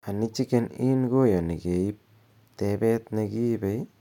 anii chicken inn koyoni keiib tebeet negiibe ii